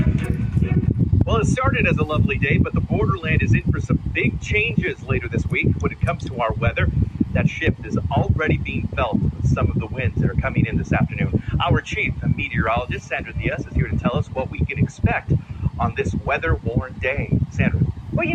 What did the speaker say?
Well, it started as a lovely day, but the borderland is in for some big changes later this week when it comes to our weather. That shift is already being felt with some of the winds that are coming in this afternoon. Our chief meteorologist, Sandra Diaz, is here to tell us what we can expect on this weather warn day. Sandra. Well, you